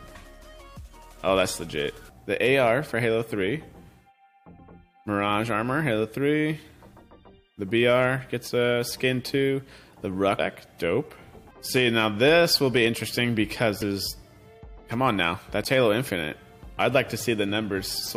Oh, that's legit. The AR for Halo 3. Mirage armor, Halo 3. The BR gets a skin too. The rucksack, dope. See, now this will be interesting because is... Come on now, that's Halo Infinite. I'd like to see the numbers